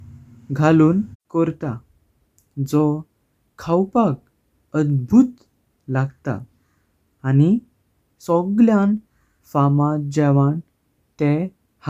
घालून करतात जो खायला अद्भुत लागतो आणि सगळ्यांना आवडतं जेवण ते